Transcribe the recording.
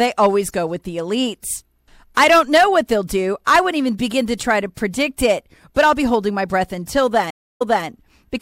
they always go with the elites. I don't know what they'll do. I wouldn't even begin to try to predict it, but I'll be holding my breath until then